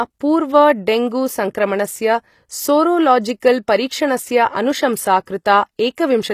पूर्वं डेंगू संक्रमणस्य सीरोलॉजिकल परीक्षणस्य अनुशंसा कृता एकविंशतिः।